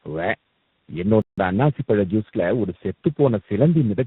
உவ்வே! என்னோட அன்னாசிப்பழ ஜூஸ்ல ஒரு செத்துப் போன சிலந்தி மிதக்குது.